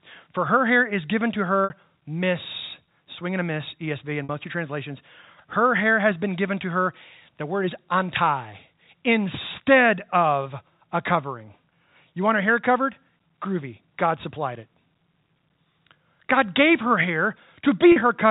for her hair is given to her miss, swing and a miss, ESV, and most of your translations. Her hair has been given to her. The word is anti instead of a covering. You want her hair covered? Groovy. God supplied it. God gave her hair to be her